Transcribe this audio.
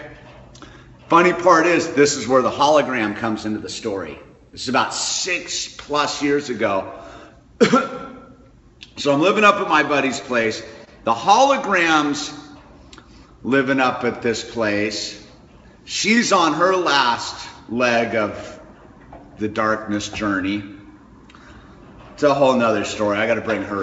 Funny part is, this is where the hologram comes into the story. This is about six plus years ago. so I'm living up at my buddy's place. The hologram's living up at this place. She's on her last leg of the darkness journey. It's a whole nother story. I got to bring her